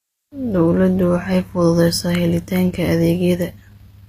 Dawladdu waxay fududaysaa helitaanka adeegyada.